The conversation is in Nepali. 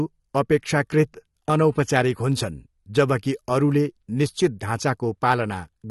अपेक्षाकृत अनौपचारिक हुन्छन्, जबकि अरूले निश्चित ढाँचाको पालना